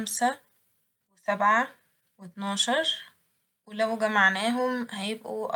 خمسة و ثبعة و اتناشر ولو جمعناهم هيبقو